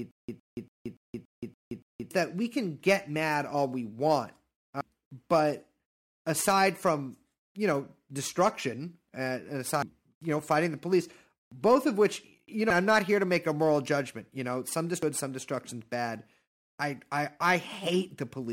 that we can get mad all we want. but aside from you know destruction, and uh, aside you know fighting the police, both of which you know I'm not here to make a moral judgment. You know some destruction's good, some destruction's bad. I I I hate the